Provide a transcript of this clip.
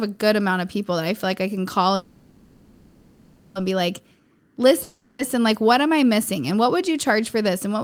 a good amount of people that I feel like I can call and be like, "Listen this and like what am I missing? And what would you charge for this? And what